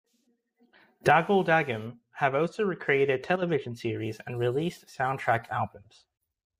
Dagoll Dagom have also created television series and released soundtrack albums.